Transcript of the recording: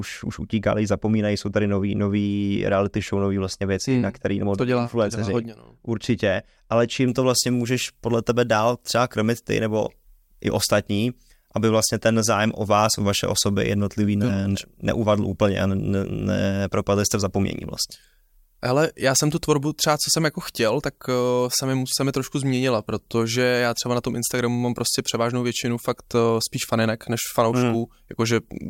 už, už utíká, ale zapomínají, jsou tady nový, nový reality show, nový vlastně věci, mm. na který nebo to dělá, to dělá hodně, no. určitě. Ale čím to vlastně můžeš podle tebe dál třeba krmit ty nebo i ostatní, aby vlastně ten zájem o vás, o vaše osoby jednotlivý ne, neuvadl úplně a ne, ne, jste v zapomnění vlastně. Ale já jsem tu tvorbu třeba, co jsem jako chtěl, tak uh, se, mi, se mi trošku změnila, protože já třeba na tom Instagramu mám prostě převážnou většinu fakt uh, spíš fanenek než fanoušků, mm. jakože